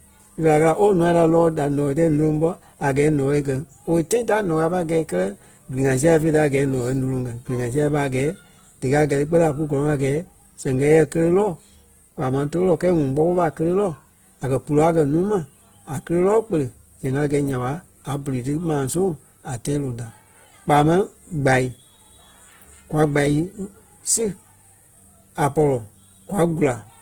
ífa kɛ la ooo ǹûai da lɔɔ da nɔɔi tɛɛ noloŋ pɔ́ a gɛɛ nɔɔi e gɛ̀. Owei tãi ta nɔɔi a pai gɛ̀ kɛlɛ gili-ŋa sia fe ti a gɛɛ nɔɔi e noloŋ kɛ. Gili-ŋa sia ɓa a gɛɛ díkaa gɛi ti kpɛɛ la kú gɔlɔŋ a gɛɛ sɛŋ kɛɛ yɛ kéle lɔ́ɔ kpaa máŋ tou lɔ́ɔ kɛɛ ŋuŋ kpɔ́ kpɔɔi ɓa kéle lɔ́ɔ a kɛ̀ pulu a kɛ̀ nuu mai a kéle lɔ́ɔ kpele zɛŋ a gɛi nya ɓa a bulu ti maa soŋ a tãi loŋ da. Kpáa máŋ gbai. Kwa gbai si a pɔlɔ kwa kula